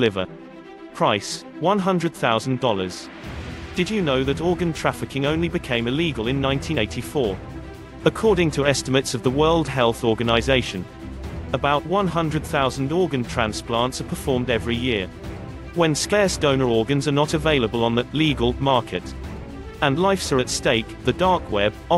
liver. Price, $100,000. Did you know that organ trafficking only became illegal in 1984? According to estimates of the World Health Organization, about 100,000 organ transplants are performed every year. When scarce donor organs are not available on the legal market and lives are at stake, the dark web